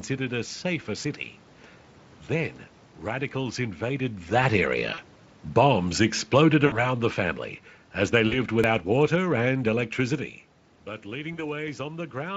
considered a safer city. Then radicals invaded that area Bombs exploded around the family as they lived without water and electricity. But leading the ways on the ground